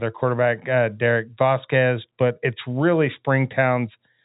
their quarterback uh, Derek Vasquez, but it's really Springtown's